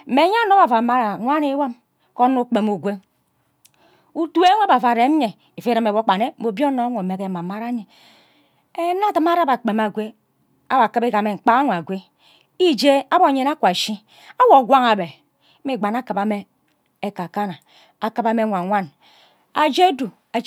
mma enyano mmbe ava mara wani wom ke onne ukpem ukwe utue ewe aba ava ren nye ivi rime wom kpan nne mme obie nno nyen ke emera enye anno adim ere akpem akwe abe akima igima ekpa anya ewe ije abe onyina aski awo ngwang abe anno agba nne akib bhe eke kano akibe mme ewe wan aje edu